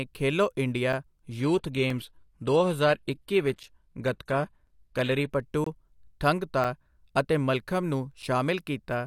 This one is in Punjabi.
ਖੇਲੋ ਇੰਡੀਆ ਯੂਥ ਗੇਮਜ਼ ਦੋ ਹਜ਼ਾਰ ਇੱਕੀ ਵਿਚ ਗੱਤਕਾ, ਕਲਾਰੀਪਯੱਟੂ, ਥੰਗ ਤਾ ਅਤੇ ਮੱਲਖੰਬ ਨੂੰ ਸ਼ਾਮਲ ਕੀਤਾ